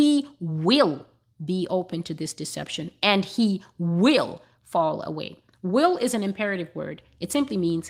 He will be open to this deception and He will fall away. Will is an imperative word, it simply means